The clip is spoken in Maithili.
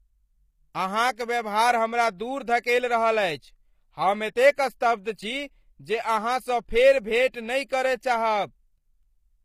अहाँक व्यवहार हमरा दूर धकेल रहल अछि। हम एतेक स्तब्ध छी जे अहाँसँ फेर भेँट नहि करय चाहब!